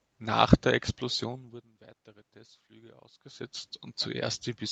Nach der Explosion wurden weitere Testflüge ausgesetzt und zuerst die